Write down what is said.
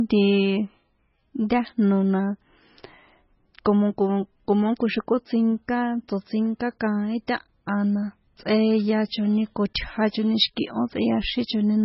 nti ntájno na como como como ó kjuixin kótsinka tsoṭsínka kaín taha na tseyachoni con tjanchoni xi̱kihó tsꞌeaxinchoni